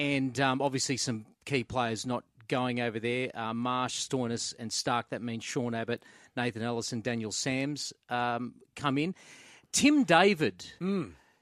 and um, obviously some key players not going over there uh, Marsh, Stoinis, and Starc. That means Sean Abbott, Nathan Ellison, Daniel Sams um, come in. Tim David. Mm.